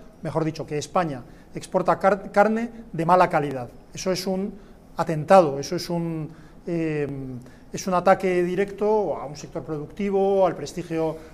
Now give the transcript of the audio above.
mejor dicho, que España exporta carne de mala calidad. Eso es un atentado, eso es un Em, es un ataque directo a un sector productivo, al prestigio